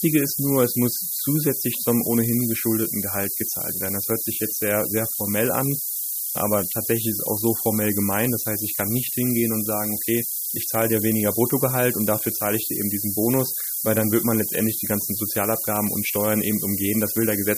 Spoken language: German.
ist nur, es muss zusätzlich zum ohnehin geschuldeten Gehalt gezahlt werden. Das hört sich jetzt sehr, sehr formell an, aber tatsächlich ist es auch so formell gemeint. Das heißt, ich kann nicht hingehen und sagen, okay, ich zahle dir weniger Bruttogehalt und dafür zahle ich dir eben diesen Bonus, weil dann wird man letztendlich die ganzen Sozialabgaben und Steuern eben umgehen. Das will der